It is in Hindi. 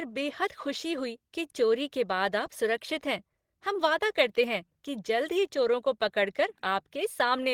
बेहद खुशी हुई कि चोरी के बाद आप सुरक्षित हैं। हम वादा करते हैं कि जल्द ही चोरों को पकड़कर आपके सामने